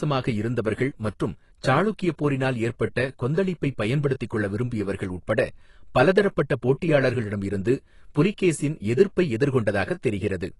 இருந்தவர்கள் மற்றும் சாளுக்கியப் போரினால் ஏற்பட்ட கொந்தளிப்பை பயன்படுத்திக் கொள்ள விரும்பியவர்கள் உட்பட பலதரப்பட்ட போட்டியாளர்களிடமிருந்து புலிகேசின் எதிர்ப்பை எதிர்கொண்டதாகத் தெரிகிறது.